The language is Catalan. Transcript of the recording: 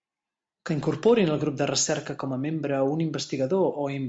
Que incorporin al grup de recerca com a membre un investigador o